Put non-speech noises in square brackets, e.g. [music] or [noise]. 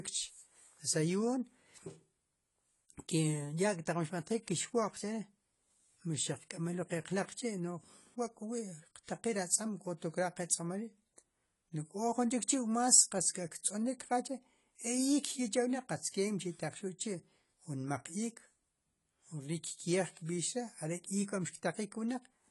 pdesayun [hesitation] yak'taq mix b'antjik kix wo'q chak'ri mixeq k'melul kiq laq chi nu'j wa k'o wi' qtaqij ri atz'om k'o tlo kraj kir tz'amalil nu'j k'o ju chik chi' wu mas qatz qa tz'onik kqaj chi e ik ki cha wnaq qatz ke' mixe taqxu'l chi' wu nmaq iik wu riik keej kb'ix chre' are'k' iik wa mixktaqij ke wnaq